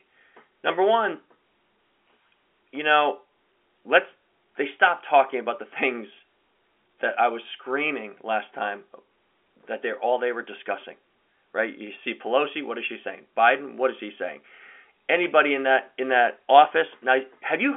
Number one, you know, let's they stop talking about the things that I was screaming last time that they're all they were discussing, right? You see Pelosi, what is she saying? Biden, what is he saying? Anybody in that in that office? Now, have you